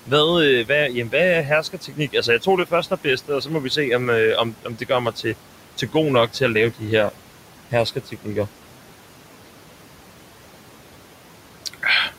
hvad, øh, hvad, jamen, hvad er herskerteknik? Altså, jeg tog det første og bedste, og så må vi se, om, øh, om, om det gør mig til, til god nok til at lave de her herskerteknikker.